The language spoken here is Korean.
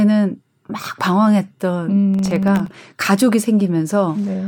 전에는 막 방황했던 음. 제가 가족이 생기면서 네.